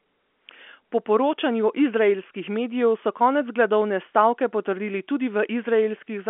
Po poročanju izraelskih medijev so konec gladovne stavke potrdili tudi v izraelskih